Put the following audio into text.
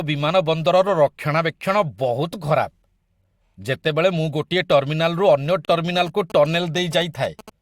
ବିମାନ ବନ୍ଦରର ରକ୍ଷଣାବେକ୍ଷଣ ବହୁତ ଖରାପ। ଯେତେବେଳେ ମୁଁ ଗୋଟିଏ ଟର୍ମିନାଲରୁ ଅନ୍ୟ ଟର୍ମିନାଲକୁ ଟନେଲ୍ ଦେଇ ଯାଇଥାଏ,